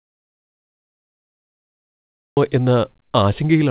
എന്ന ആശങ്കയിലാണ്